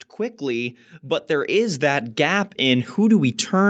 quickly, but there is that gap in who do we turn